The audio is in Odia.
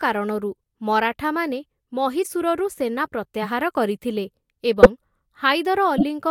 କାରଣରୁ ମରାଠାମାନେ ମହୀଶୂରରୁ ସେନା ପ୍ରତ୍ୟାହାର କରିଥିଲେ ଏବଂ ହାଇଦର ଅଲ୍ଲୀଙ୍କ